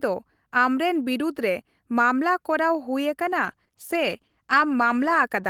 ᱫᱚ ᱟᱢᱨᱮᱱ ᱵᱤᱨᱩᱫᱷ ᱨᱮ ᱢᱟᱢᱞᱟ ᱠᱚᱨᱟᱣ ᱦᱩᱭ ᱟᱠᱟᱱᱟ ᱥᱮ ᱟᱢ ᱢᱟᱢᱞᱟ ᱟᱠᱟᱫᱟᱢ